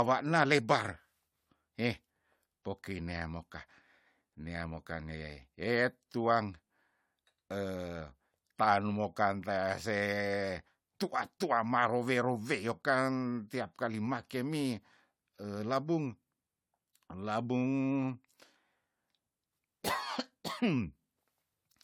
mbawa na lebar heh pokei nea moka nea moka nge etuang taan numokan tea se tua- tua maro wero weyo kang tiap kali make mih eh labung- labung